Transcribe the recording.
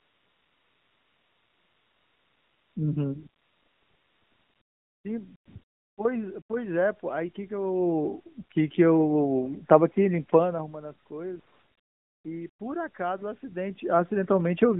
Uhum. E, pois, pois é, pô. Aí que que eu que que eu tava aqui limpando, arrumando as coisas. E por acaso, acidente, acidentalmente eu